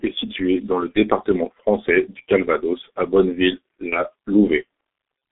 est situé dans le département français du Calvados, à Bonneville-la-Louvet.